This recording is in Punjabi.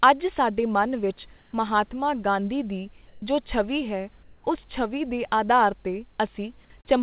ਅੱਜ ਸਾਡੇ ਮਨ ਵਿੱਚ ਮਹਾਤਮਾ ਗਾਂਧੀ ਦੀ ਜੋ ਛਵੀ ਹੈ, ਉਸ ਛਵੀ ਦੇ ਆਧਾਰ ਤੇ ਅਸੀਂ